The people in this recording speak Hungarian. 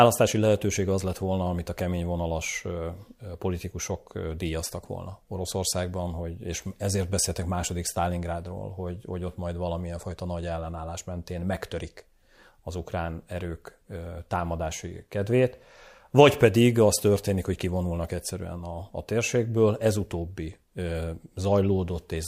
választási lehetőség az lett volna, amit a kemény vonalas politikusok díjaztak volna Oroszországban, hogy, és ezért beszéltek második Stalingrádról, hogy, hogy ott majd valamilyen fajta nagy ellenállás mentén megtörik az ukrán erők támadási kedvét, vagy pedig az történik, hogy kivonulnak egyszerűen a, a térségből. Ez utóbbi zajlódott és